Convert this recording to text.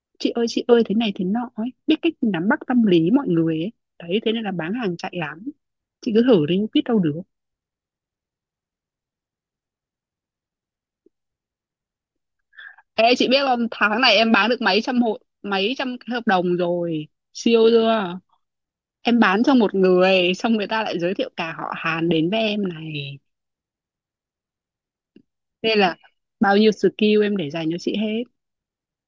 chị ơi chị ơi thế này thế nọ ấy biết cách nắm bắt tâm lý mọi người ấy đấy thế nên là bán hàng chạy lắm chị cứ thử đi biết đâu được Ê chị biết không tháng này em bán được mấy trăm hộ mấy trăm cái hợp đồng rồi siêu chưa em bán cho một người xong người ta lại giới thiệu cả họ Hàn đến với em này nên là bao nhiêu skill em để dành cho chị hết